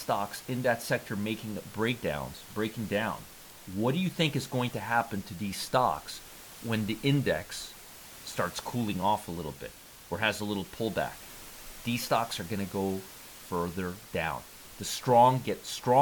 stocks in that sector making breakdowns, breaking down, what do you think is going to happen to these stocks when the index starts cooling off a little bit or has a little pullback? These stocks are going to go further down. The strong get stronger